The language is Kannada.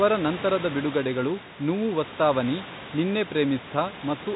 ಅವರ ನಂತರದ ಬಿಡುಗಡೆಗಳು ನುವ್ವು ವಾಸ್ತವಾನಿ, ನಿನ್ನೆ ಪ್ರೇಮಿಸ್ಥ ಮತ್ತು